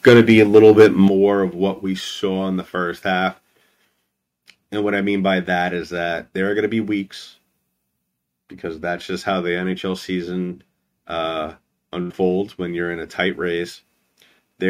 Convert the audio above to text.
gonna be a little bit more of what we saw in the first half. And what I mean by that is that there are gonna be weeks because that's just how the NHL season uh, unfolds when you're in a tight race.